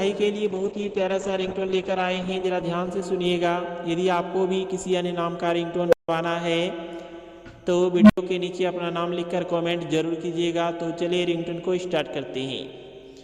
भाई के लिए बहुत ही प्यारा सा रिंगटोन लेकर आए हैं ज़रा ध्यान से सुनिएगा यदि आपको भी किसी अन्य नाम का रिंगटोन बनवाना है तो वीडियो के नीचे अपना नाम लिखकर कमेंट जरूर कीजिएगा तो चलिए रिंगटोन को स्टार्ट करते हैं